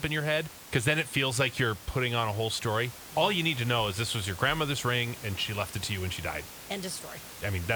in your head because then it feels like you're putting on a whole story. Yeah. All you need to know is this was your grandmother's ring and she left it to you when she died. End of story. I mean,